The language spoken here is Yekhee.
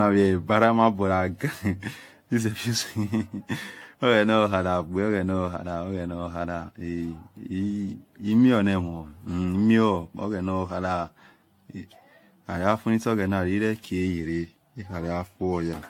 awe vala mobor oghena khala gbe oghena okhala oghena okhala emionemho emionemho oghena okhala lah afunisho oghena lilekueyele hikhi laliafu oya